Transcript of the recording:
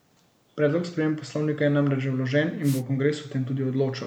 Predlog sprememb poslovnika je namreč že vložen in bo kongres o tem tudi odločal.